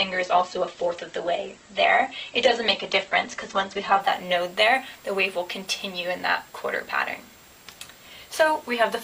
finger is also a fourth of the way there. It doesn't make a difference because once we have that node there, the wave will continue in that quarter pattern. So we have the